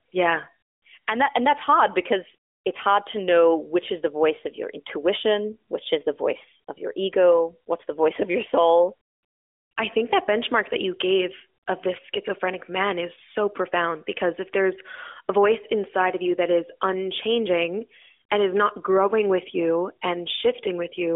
Yeah. And that and that's hard because it's hard to know which is the voice of your intuition, which is the voice of your ego, what's the voice of your soul. I think that benchmark that you gave of this schizophrenic man is so profound because if there's a voice inside of you that is unchanging and is not growing with you and shifting with you,